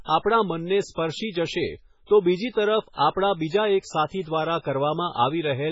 આપણા મનને સ્પર્શી જશે તો બીજી તરફ આપણા બીજા એક સાથી દ્વારા કરવામાં આવી રહેલ